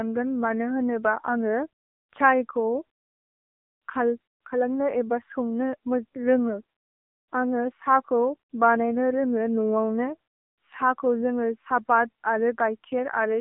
कलम्गन् बने हन् एब अन्ग। छ्है को कलन् न एब सुम्न मज्रुन्ग। अन्ग सको बने न रुन्ग नुऔन् न। सको रुन्ग सपत् अल्रे कैकिर् अल्रे